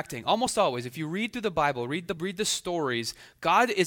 acting almost always if you read through the bible read the read the stories god is